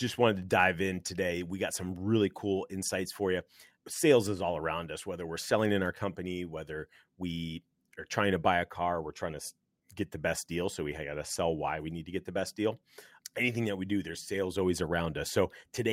Just wanted to dive in today. We got some really cool insights for you. Sales is all around us, whether we're selling in our company, whether we are trying to buy a car, we're trying to get the best deal. So we got to sell why we need to get the best deal. Anything that we do, there's sales always around us. So today's